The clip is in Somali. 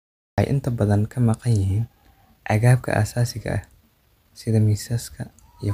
waxay inta badan ka maqan yihiin agabka aasaasiga ah sida miisaska iyo